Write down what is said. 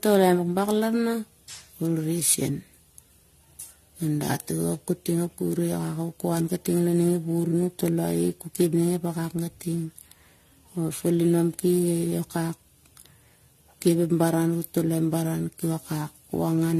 taulai bakbak lar nah ap ol re sen el dat uh ap kuh han kating. oh kuh han kating lon ning ep wuvur uh toloi i eh kuh kep ning ep wakwak gating. oh ep falinom ki akak. kuh kep ep baran kuh toloi ep baran ki wakak. kuh angan